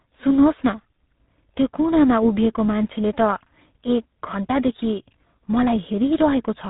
सुन्नुहोस् न, त्यो कुनामा उभिएको मान्छेले त एक घन्टादेखि मलाई हेरिरहेको छ